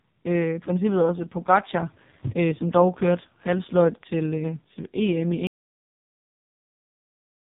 øh, princippet også Pogacar, øh, som dog kørte halsløjt til, øh, til EM i og